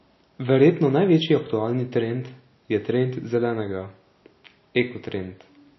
Verjetno največji aktualni trend je trend zelenega, eko trend.